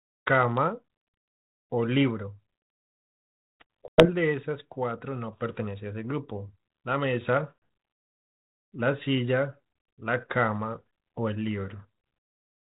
cama o libro. ¿Cuál de esas cuatro no pertenece a ese grupo? La mesa, la silla, la cama o el libro.